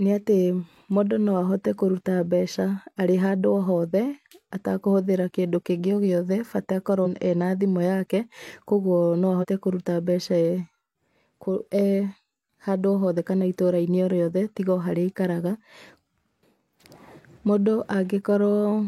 nĩ atĩ mũndũ no ahote kũruta mbeca arĩ o handũ o hothe, atakũhũthĩra kĩndũ kĩngĩ o gĩothe, bata akorwo ena thimũ yake, koguo no ahote kũruta mbeca e handũ o hothe kana itũra-inĩ o rĩothe tiga o harĩa aikaraga. Mũndũ angĩkorwo